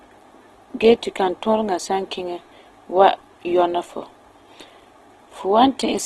gee ti kantuureŋa san kiŋɛ wa yɔna fu, fu wan ti'isɛ